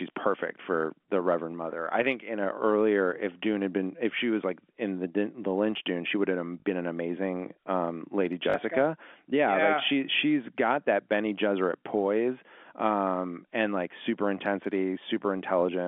she's perfect for the Reverend Mother. I think in an earlier, if Dune had been, if she was like in the the Lynch Dune, she would have um, been an amazing um, Lady Jessica. Jessica? Yeah, yeah, like she she's got that Bene Gesserit poise um, and like super intensity, super intelligence,